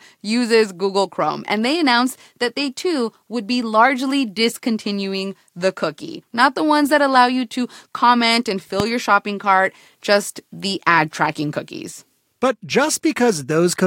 uses Google Chrome, and they announced that they too would be largely discontinuing the cookie. Not the ones that allow you to comment and fill your shopping cart, just the ad tracking cookies. But just because those